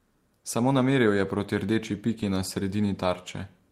Samo nameril je proti rdeči piki na sredini tarče.